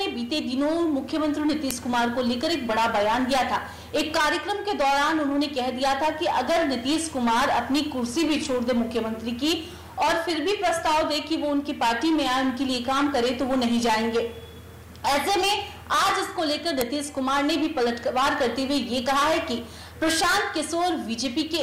ने बीते दिनों मुख्यमंत्री नीतीश कुमार को लेकर एक बड़ा बयान दिया था एक कार्यक्रम के दौरान उन्होंने कह दिया था कि अगर नीतीश कुमार अपनी कुर्सी भी छोड़ दे मुख्यमंत्री की और फिर भी प्रस्ताव दे कि वो उनकी पार्टी में आए उनके लिए काम करे तो वो नहीं जाएंगे ऐसे में आज इसको लेकर नीतीश कुमार ने भी पलटवार करते हुए ये कहा है कि प्रशांत किशोर बीजेपी के